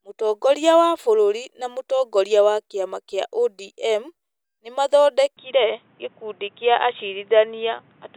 Mũtongoria wa bũrũri na mũtongoria wa kĩama kĩa ODM nĩ mathondekire gĩkundi kĩa acirithania